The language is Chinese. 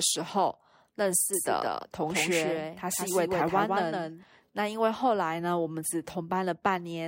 时候认识的同学，她是一位台湾人。那因为后来呢，我们只同班了半年，